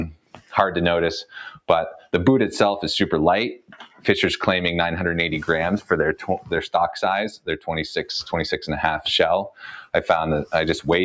hard to notice but the boot itself is super light Fischer's claiming 980 grams for their their stock size, their 26, 26 and a half shell. I found that I just weighed